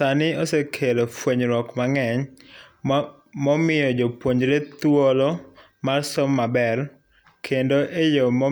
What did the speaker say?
sani osekelo fuenyruok mang'eny momiyo jopuonjre thuolo mar somo maber kendo eyoo